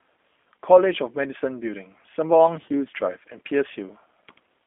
College of Medicine Building Sembawang Hills Drive and Peirce Hill